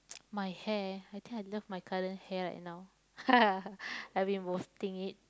my hair I think I love my current hair right now I been boasting it